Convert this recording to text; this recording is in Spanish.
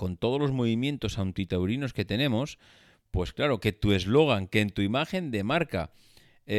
con todos los movimientos antitaurinos que tenemos, pues claro, que tu eslogan, que en tu imagen de marca,